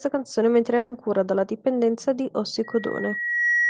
canzone mentre era in cura dalla dipendenza di ossicodone.